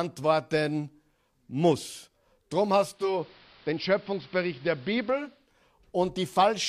beantworten muss. Drum hast du den Schöpfungsbericht der Bibel und die falsche